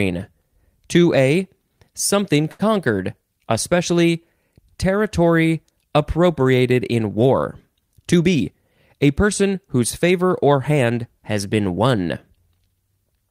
2a. Something conquered, especially territory appropriated in war. 2b. A person whose favor or hand has been won.